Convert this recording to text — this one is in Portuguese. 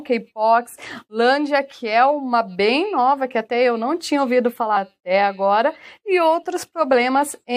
Monkeypox, Lândia, que é uma bem nova, que até eu não tinha ouvido falar até agora, e outros problemas